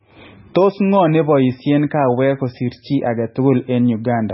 Tos ng'oo neposisheen kaweek kosir chi agetugul en Uganda?